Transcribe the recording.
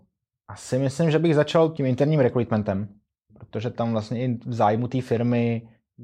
Asi myslím, že bych začal tím interním recruitmentem, protože tam vlastně i v zájmu té firmy